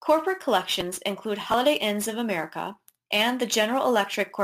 Corporate collections include Holiday Inns of America and the General Electric